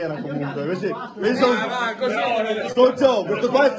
comunque. Questi, questi sono, sono ciò, questo qua è